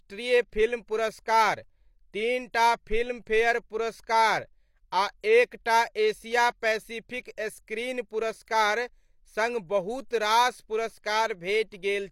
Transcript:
राष्ट्रीय फिल्म पुरस्कार, तीन टा फिल्मफेयर पुरस्कार आ एक टा एशिया पैसिफिक स्क्रीन पुरस्कार सङ्ग बहुत रास पुरस्कार भेटि गेल